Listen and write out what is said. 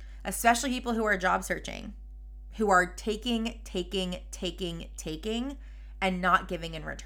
especially people who are job searching, who are taking, taking, taking, taking, and not giving in return.